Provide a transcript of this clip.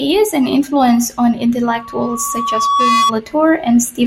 is an influence on intellectuals such as Bruno Latour and Steven